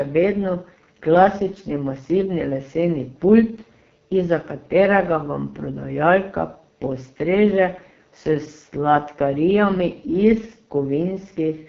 vedno klasični, masivni leseni pult, izza katerega vam prodajalka postreže s sladkarijami iz kovinskih